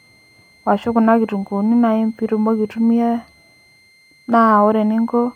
ashuu kuna kitunkuuni peeitumoki aitumiya naa